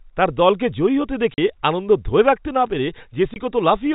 তার দলকে জয়ী হতে দেখে আনন্দ ধরে রাখতে না পেরে, জেসিকো তো লাফিয়ে